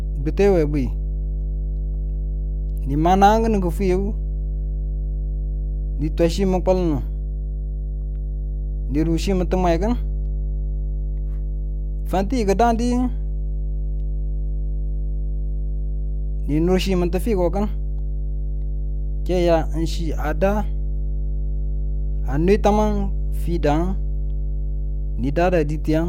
Bete we bwi nima nagang kini kifwiyewu ni twachimin kulunnu ni do chimin ti mwe kin, fanti ki dadu kin ni nur chi min ti fiko kin ke aya ng chi a da a nwe taman fi daa, ni dada ditiyang